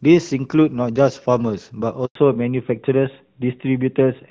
this includes not just farmers but also manufacturers distributors